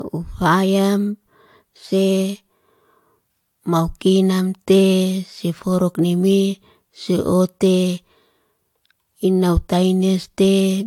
ufayam. Se maukinam te, seforuk nimiy, seote. Ina utaineste